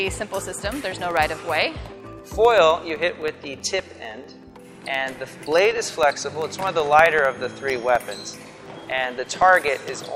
simple system. There's no right of way. Foil, you hit with the tip end, and the blade is flexible. It's one of the lighter of the three weapons and the target is